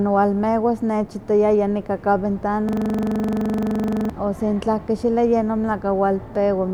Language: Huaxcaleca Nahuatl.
walmewas nechitaya yanika ka ventana o si nihtlakikixilia yeh no melahka walpewa